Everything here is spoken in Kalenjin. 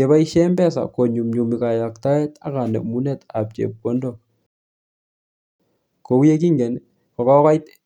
ngeboishe mpesa konyumyumi kayoktoet ak kanemunetab chepkondok kou ye kingen kokokoit